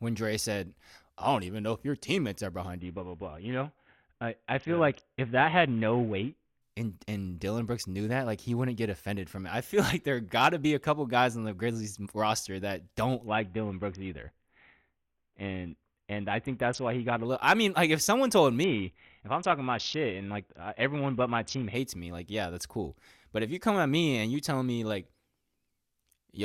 when Dre said, "I don't even know if your teammates are behind you," blah blah blah. You know, I I feel yeah. like if that had no weight and and Dillon Brooks knew that, like he wouldn't get offended from it. I feel like there got to be a couple guys on the Grizzlies roster that don't like Dillon Brooks either, and and I think that's why he got a little. I mean, like if someone told me, if I'm talking my shit and like everyone but my team hates me, like yeah, that's cool. But if you come at me and you tell me like, yo,